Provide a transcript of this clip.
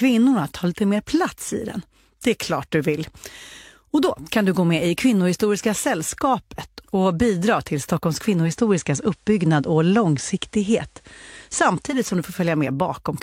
kvinnorna tar lite mer plats i den? Det är klart du vill. Och då kan du gå med i Kvinnohistoriska sällskapet och bidra till Stockholms kvinnohistoriskas uppbyggnad och långsiktighet. Samtidigt som du får följa med bakom